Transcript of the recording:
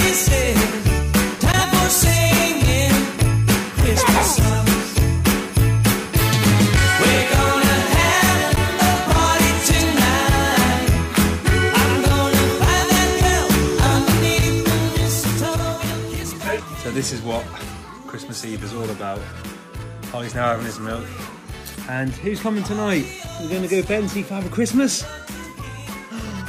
this is what Christmas Eve is all about. Ollie's now having his milk. And who's coming tonight? We're going to go bed and see Father Christmas.